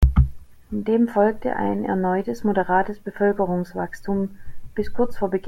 Dem folgte ein erneutes, moderates Bevölkerungswachstum bis kurz vor Beginn